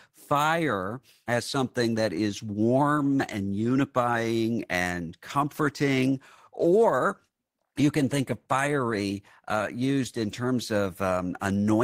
fire as something that is warm and unifying and comforting, or you can think of fiery uh, used in terms of um,